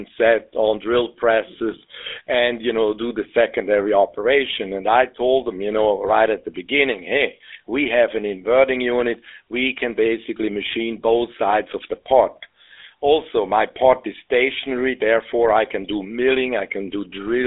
sat on drill presses and, you know, do the secondary operation. And I told them, you know, right at the beginning, hey, we have an inverting unit. We can basically machine both sides of the part. Also, my part is stationary, therefore I can do milling, I can do drilling